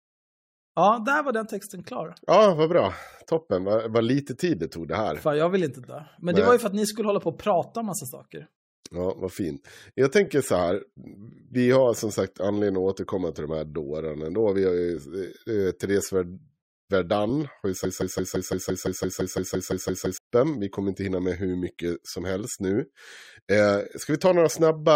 ja, där var den texten klar. Ja, vad bra. Toppen. Vad, vad lite tid det tog det här. Fan, jag vill inte dö. Men det var ju för att ni skulle hålla på och prata om massa saker. Ja, vad fint. Jag tänker så här, vi har som sagt anledning att återkomma till de här dårarna ändå. Vi har ju eh, Therese Verd- Verdan har ju sagt toppen. Vi kommer inte hinna med hur mycket som helst nu. Eh, ska vi ta några snabba